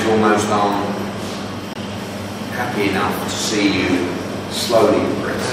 almost aren't happy enough to see you slowly progress.